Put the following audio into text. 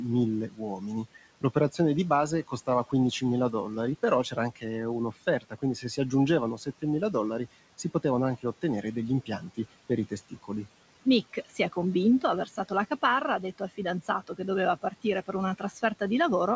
mille uomini. L'operazione di base costava 15.000 dollari, però c'era anche un'offerta, quindi se si aggiungevano 7.000 dollari si potevano anche ottenere degli impianti per i testicoli. Mick si è convinto, ha versato la caparra, ha detto al fidanzato che doveva partire per una trasferta di lavoro